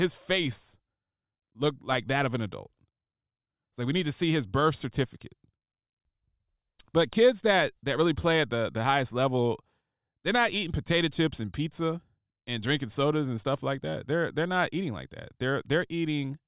His face looked like that of an adult. It's like we need to see his birth certificate. But kids that that really play at the the highest level, they're not eating potato chips and pizza and drinking sodas and stuff like that. They're they're not eating like that. They're they're eating